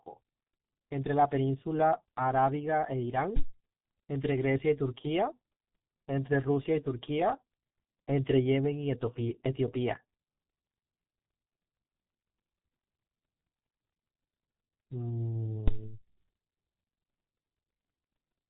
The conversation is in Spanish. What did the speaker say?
¿Entre la península arábiga e Irán? ¿Entre Grecia y Turquía? ¿Entre Rusia y Turquía? ¿Entre Yemen y Etopi- Etiopía? Mm,